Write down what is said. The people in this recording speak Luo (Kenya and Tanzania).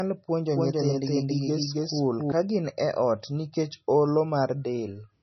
puonjo nyithindgi gige skul ka gin e ot nikech olo mar del.